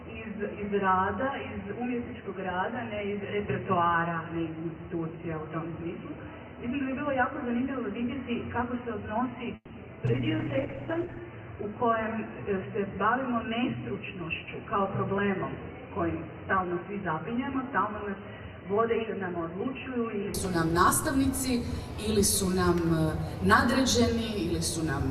iz, iz rada, iz umjetničkog rada, ne iz repertoara, ne iz institucija u tom smislu. Mislim da bi bilo jako zanimljivo vidjeti kako se odnosi prvi dio teksta u kojem e, se bavimo nestručnošću kao problemom s kojim stalno svi zapinjemo, stalno nas vode ili nam odlučuju, ili su nam nastavnici, ili su nam e, nadređeni, ili su nam